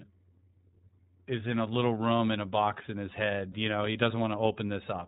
is in a little room in a box in his head. You know, he doesn't want to open this up.